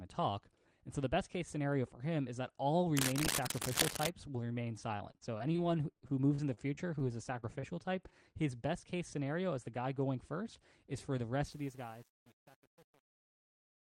to talk. And so the best case scenario for him is that all remaining sacrificial types will remain silent. So anyone who moves in the future who is a sacrificial type, his best case scenario as the guy going first is for the rest of these guys, these sacrificial types, to remain